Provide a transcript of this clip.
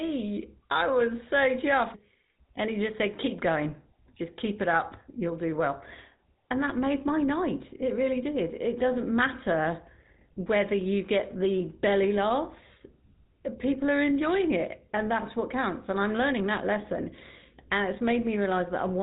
me. I was so chuffed. And he just said, Keep going, just keep it up, you'll do well. And that made my night. It really did. It doesn't matter whether you get the belly laughs people are enjoying it and that's what counts and i'm learning that lesson and it's made me realize that i want